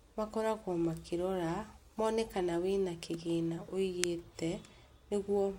makoragwa makĩrora mone kana wĩna kĩgĩna ũigĩte nĩguo